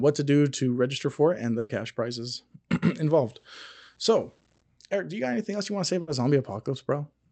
what to do to register for it and the cash prizes involved. So, Eric, do you got anything else you want to say about a zombie apocalypse, bro?